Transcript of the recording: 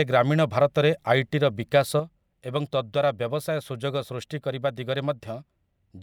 ଗ୍ରାମୀଣ ଭାରତରେ ଆଇଟିର ବିକାଶ ଏବଂ ତଦ୍ଦ୍ୱାରା ବ୍ୟବସାୟ ସୁଯୋଗ ସୃଷ୍ଟି କରିବା ଦିଗରେ ମଧ୍ୟ